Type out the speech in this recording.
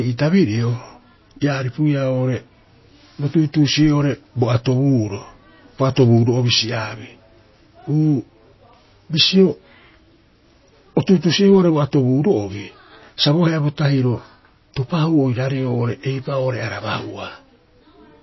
ii tabirio ia aripuiaa oo'ore bo tuutuusi'e'oo oo'ore bo atobuuro, bo atobuuro'obi si'aabi. Uu bisio o tuutuusi'ehua oo'ore bo atobuuro'obi sa bo ahe'a tahiro topahuu oiraarei eipa'oo oo'ore arabahua.